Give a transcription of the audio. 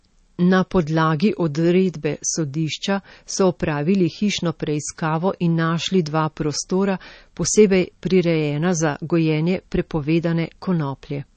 Na podlagi odredbe sodišča so opravili hišno preiskavo in našli dva prostora, posebej prirejena za gojenje prepovedane konoplje.